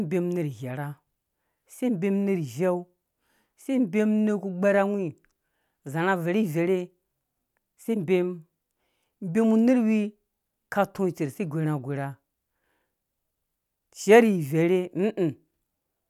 bee mum nerh ighɛrhɛ si neem nerh ivɛu si bee nerh ku gbɛrawhii zãrhã verhi verhe bemu nerh wii ka tɔɔ itser si gorunga gorha shia rhi verhe